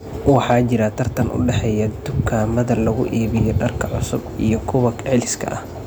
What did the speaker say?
Waxaa jira tartan u dhexeeya dukaamada lagu iibiyo dharka cusub iyo kuwa celiska ah.